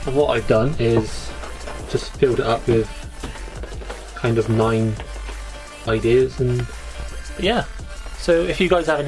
and what I've done is just filled it up with kind of nine ideas and yeah so if you guys have any